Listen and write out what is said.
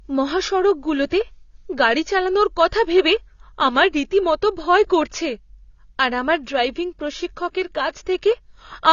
মহাসড়কগুলোতে গাড়ি চালানোর কথা ভেবে আমার রীতিমতো ভয় করছে আর আমার ড্রাইভিং প্রশিক্ষকের কাছ থেকে